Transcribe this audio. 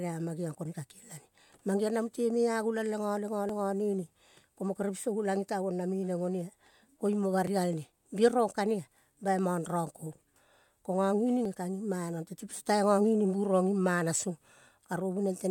geama geong kone kakelane. Mang geong na mute me agulang lenga, lenga lengane ne, komo kere biso gulang ngitavong na meneng onea koiving mo bari galne bierong kanea bai mang rang kong. Ko ngangining nge kangi mana. Teti piso tai ngangining buronga ngi mana song karovu neng teneng